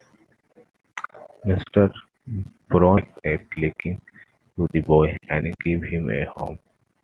Mr. Brownlow takes a liking to the boy, and gives him a home.